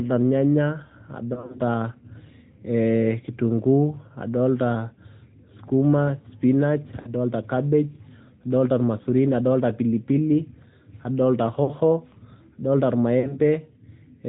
irnyanya, nadolta ee kitung'uu, adolta skuma, spinach, adolta cabbage, adolta irmaisurin, adolta pilipili, adolta hoho, adolta ormaembe,